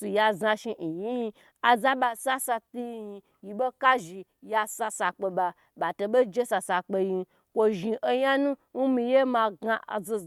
ya za shi nyi-yn aza ba sa sa tiyin yibo ka shi yasa sa kpeba bato bo je sasa kpeyin kwo zhin oyanu nmiye maga ze ho